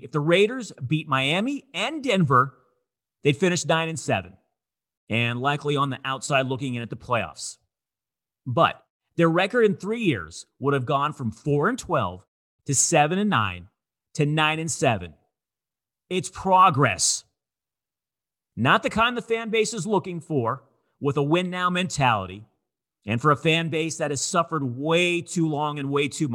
if the Raiders beat Miami and Denver, they'd finish 9 and 7 and likely on the outside looking in at the playoffs. But their record in 3 years would have gone from 4 and 12 to 7 and 9 to 9 and 7. It's progress. Not the kind the fan base is looking for with a win now mentality and for a fan base that has suffered way too long and way too